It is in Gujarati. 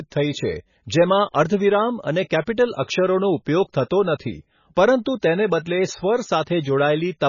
થઈ છે, જેમાં અર્ધવિરામ અને કેપિટલ અક્ષરોનો ઉપયોગ થતો નથી, પરંતુ તેને બદલે સ્વર સાથે જોડાયેલી